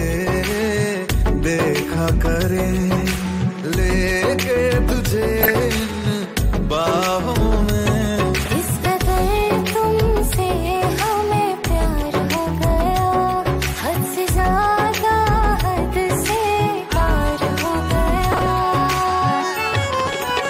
तेरे देखा करे लेके तुझे बाहों I'm इस कदर हमें प्यार गया